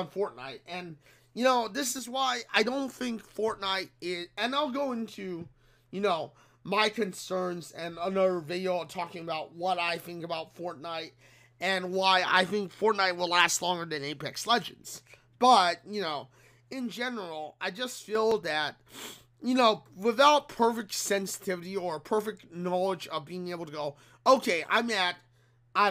Fortnite. And you know, this is why I don't think Fortnite is, and I'll go into, you know, my concerns and another video talking about what I think about Fortnite and why I think Fortnite will last longer than Apex Legends. But, you know, in general, I just feel that, you know, without perfect sensitivity or perfect knowledge of being able to go, okay, I'm at, I